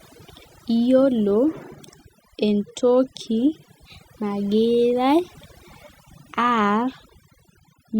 Iyiolo entoki nagirai aar